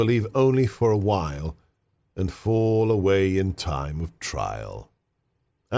believe only for a while and fall away in time of trial.